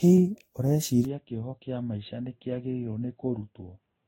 Hii, ureshiria kioho kia maisha nikiagirirwo nikũrutwo?